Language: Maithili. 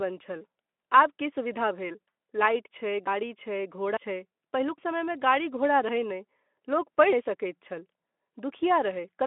छल, आब किछु सुविधा भेल, लाइट छै, गाड़ी छै, घोड़ा छै, पहिलुका समयमे गाड़ी घोड़ा रहय नहि, लोक पढ़ि नहि सकैत छल, दुखिया रहय